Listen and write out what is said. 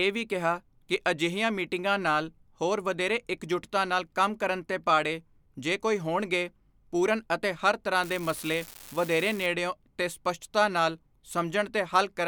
ਇਹ ਵੀ ਕਿਹਾ ਕਿ ਅਜਿਹੀਆਂ ਮੀਟਿੰਗਾਂ ਨਾਲ ਹੋਰ ਵਧੇਰੇ ਇਕਜੁੱਟਤਾ ਨਾਲ ਕੰਮ ਕਰਨ ਤੇ ਪਾੜੇ, ਜੇ ਕੋਈ ਹੋਣਗੇ, ਪੂਰਨ ਅਤੇ ਹਰ ਤਰ੍ਹਾਂ ਦੇ ਮਸਲੇ ਵਧੇਰੇ ਨੇੜਿਓਂ ਤੇ ਸਪੱਸ਼ਟਤਾ ਨਾਲ ਸਮਝਣ ਤੇ ਹੱਲ ਕਰਨ